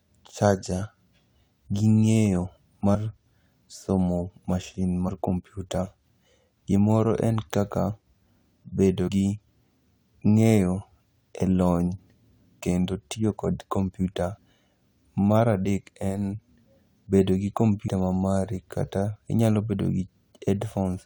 charger, gi ng'eyo mar somo mashin kompyuta. Gimoro en kaka bedo gi ng'eyo e lony kendo tiyo kod kompyuta. Maradek en bedo gi kompyuta ma mari kata inyalo bedo gi headphones